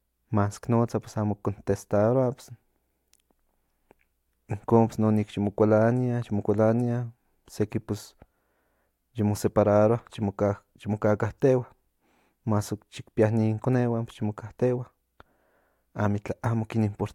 más notsa amo kontestaroa inkon yi mo kualania seki yi mo separaroa yi mo kakatehua más pía in nin konehuan yo mo katehua amo kin